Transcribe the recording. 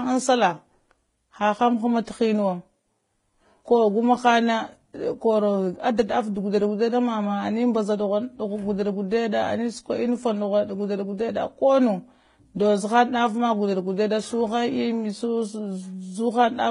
ŋ sallah hahay hama təhə nuwo koro go mahaŋ na koro ada ɗafa kudəd kudaɗa mama, ənəm ɓaza kudada, əɓ sukwa unform kudəɗa mama konuwo kudəd kudəɗ, tahaŋ ɗafama kudəd suhaŋ immi, zuhaŋ